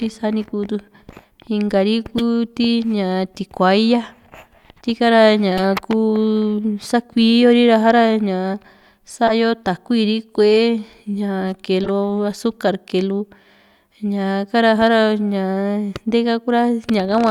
ri sani kutuu, inka ri kuu ti ña tikua íya tika ra kuu sakui´yo ri´a ñaa sa´yo takui ri koe ña kee lu azúcar kee lu ñaa ka´ra ha´ra ñaa ntee ha kura ñaka hua